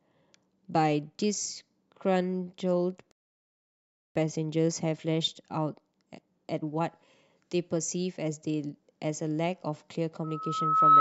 by disgruntled passengers have lashed out at what they perceived as the as a lack of clear communication from the airline